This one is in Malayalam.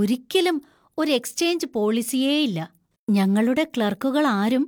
ഒരിക്കലും ഒരു എക്‌സ്‌ചേഞ്ച് പോളിസിയേ ഇല്ല, ഞങ്ങളുടെ ക്ലർക്കുകളാരും